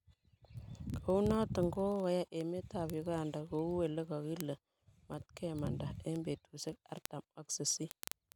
Kounoton kogogoyai emet ab Uganda koulekogokile matkemanda en betusiek artam ak sisiit.